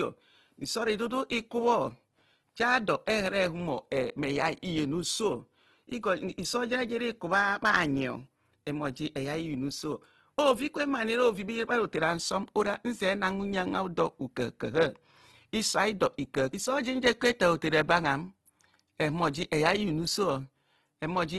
isor idudu ikubho jador ehere huma eyai inuso. iso jire iriku bhayi ehumoji eyai inumuso ovi kwemani bha hotere an sor ora nzia enan uyang odor okalakaha iso haidor hikakaha isor jim je ketar hotere ebangha ehumo ji eyai inumusi ewunmoji